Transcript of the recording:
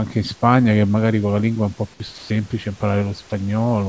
anche in Spagna, che magari con la lingua è un po' più semplice imparare lo spagnolo,